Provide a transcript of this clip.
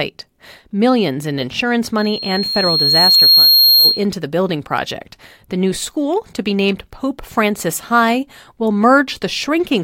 site. Millions in insurance money and federal disaster funds will go into the building project. The new school, to be named Pope Francis High, will merge the shrinking